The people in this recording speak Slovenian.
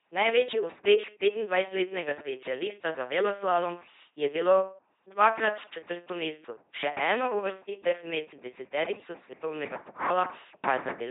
Največji uspeh petindvajsetletnega specialista za veleslalom je bilo dvakrat četrto mesto, še eno uvrstitev med deseterico svetovnega pokala pa je